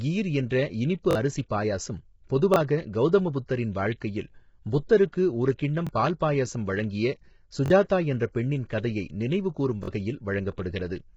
கீர் என்ற இனிப்பு அரிசிப் பாயாசம் பொதுவாக கௌதம புத்தரின் வாழ்க்கையில், புத்தருக்கு ஒரு கிண்ணம் பால் பாயாசம் வழங்கிய சுஜாதா என்ற பெண்ணின் கதையை நினைவு கூரும் வகையில் வழங்கப்படுகிறது.